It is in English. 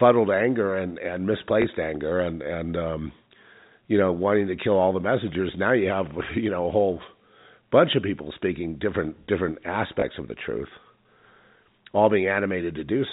befuddled anger and, and misplaced anger and, and um, you know, wanting to kill all the messengers. Now you have, you know, a whole bunch of people speaking different different aspects of the truth all being animated to do